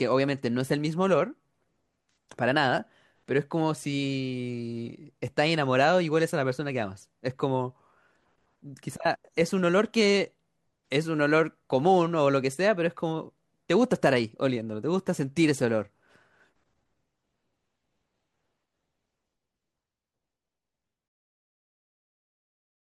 obviamente no es el mismo olor, para nada, pero es como si estás enamorado y hueles a la persona que amas. Es como, quizá es un olor que es un olor común o lo que sea, pero es como, te gusta estar ahí oliéndolo, te gusta sentir ese olor.